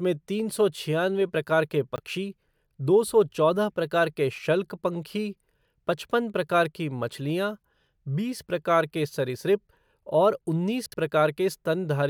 तीन सौ छियानवे प्रकार के पक्षी, दो सौ चौदह प्रकार के शल्कपंखी, पचपन प्रकार की मछलियाँ, बीस प्रकार के सरीसृप और उन्नीस प्रकार के स्तनधारी